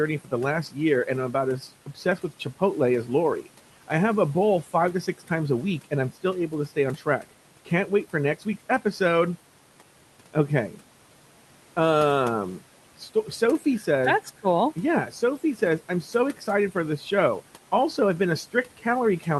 journey for the last year and I'm about as obsessed with Chipotle as Lauri. I have a bowl five to six times a week and I'm still able to stay on track. Can't wait for next week's episode. Okay. Um, Sophie says, That's cool. Yeah. Sophie says, I'm so excited for this show. Also, I've been a strict calorie counter